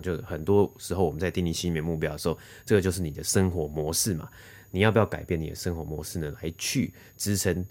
就是很多时候我们在定立新年目标的时候，这个就是你的生活模式嘛。你要不要改变你的生活模式呢，来去支撑